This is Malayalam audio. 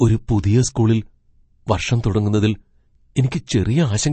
ഒരു പുതിയ സ്കൂളിൽ വർഷം തുടങ്ങുന്നതിൽ എനിക്ക് ചെറിയ